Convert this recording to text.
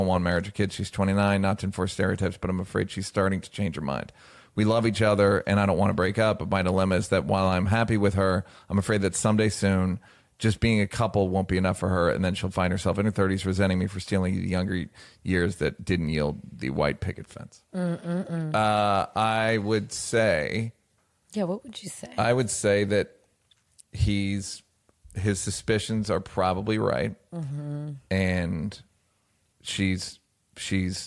want marriage or kids. She's 29, not to enforce stereotypes, but I'm afraid she's starting to change her mind. We love each other and I don't want to break up, but my dilemma is that while I'm happy with her, I'm afraid that someday soon, just being a couple won't be enough for her, and then she'll find herself in her 30s resenting me for stealing the younger years that didn't yield the white picket fence. Uh, I would say. Yeah, what would you say? I would say that he's his suspicions are probably right, mm-hmm. and she's she's